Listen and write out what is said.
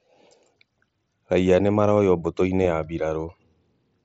Raia nĩmaroywo mbũtũ-inĩ ya mbirarũ